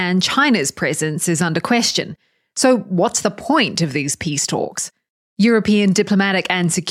and China's presence is under question. So, what's the point of these peace talks? European diplomatic and